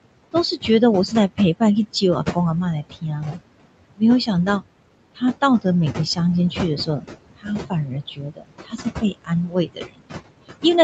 都是觉得我是来陪伴，去救阿公阿妈来听啊了。没有想到他到的每个乡间去的时候，他反而觉得他是被安慰的人，因为那